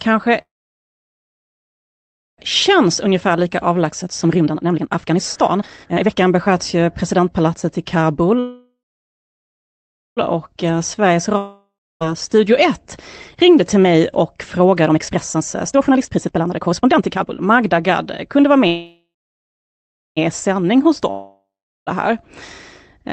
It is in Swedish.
kanske känns ungefär lika avlägset som rymden, nämligen Afghanistan. Eh, I veckan besköts ju presidentpalatset i Kabul och eh, Sveriges eh, Studio 1 ringde till mig och frågade om Expressens Stora Journalistpriset belönade korrespondent i Kabul, Magda Gad, kunde vara med i sändning hos dem det här.